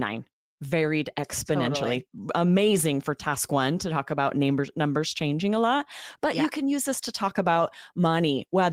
nine varied exponentially. Totally. Amazing for task one to talk about numbers, numbers changing a lot, but yeah. you can use this to talk about money, weather,